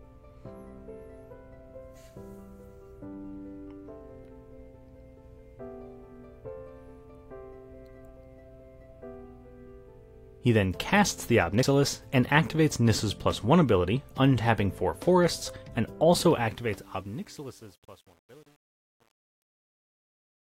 He then casts the Ob Nixilis and activates Nissa's plus 1 ability, untapping 4 forests, and also activates Ob Nixilis's plus 1 ability, drawing a card and losing a life.